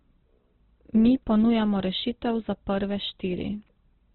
Mi ponujamo rešitev za prve štiri.